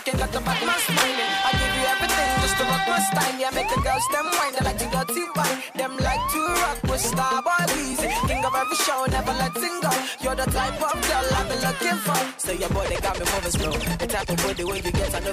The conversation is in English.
got the bad man smiling. I first time, yeah, make the girls them wine, they like to go too bad. Them like to rock with starboy, bodies. King of every show, never letting go. You're the type of girl I've been looking for. So your boy, they got me moving slow. The type of body when you get, I know